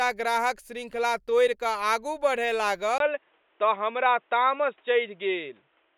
ग्राहक श्रृंखला तोड़ि कऽ आगू बढ़य लागल तऽ हमरा तामस चढ़ि गेल।